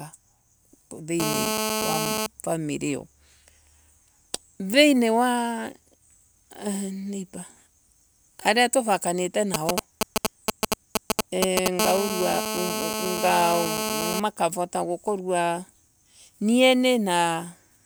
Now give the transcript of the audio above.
thiini wa famiri iyo, thiini waa Neighour Aria tuvakanite nao eeh ngaurua, makavota gukoroa nie nina